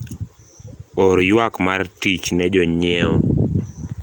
or ywak mar tich ne jonyiewo